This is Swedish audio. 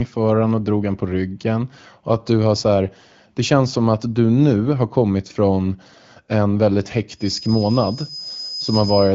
för honom och drog honom på ryggen och att du har så här, det känns som att du nu har kommit från en väldigt hektisk månad som har varit